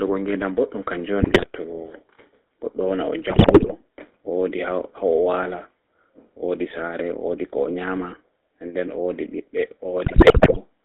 Waɗugo ngeɗam ɓoɗɗum kanju on goɗɗo wona o janguɗo owoɗi ha o wala woɗi saare ko'o nyama nɗen o woɗi ɗeɓɓo